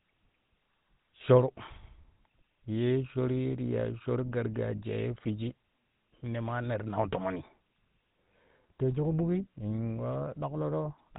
shor ye shor ye ti ya shor gargajiya ye fwiji ne maa ne ti nau tomoni to yanju ƙuɓuki in waa ɗakloro